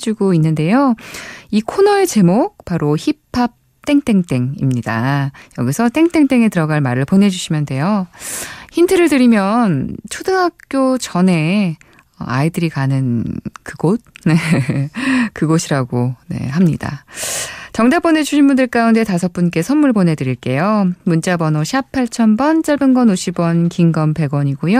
주고 있는데요. 이 코너의 제목, 바로 힙합 땡땡땡입니다. 여기서 땡땡땡에 들어갈 말을 보내주시면 돼요. 힌트를 드리면, 초등학교 전에 아이들이 가는 그곳 네. 그곳이라고 네, 합니다. 정답 보내주신 분들 가운데 다섯 분께 선물 보내드릴게요. 문자 번호 샵 8000번, 짧은 건 50원, 긴 건 100원이고요.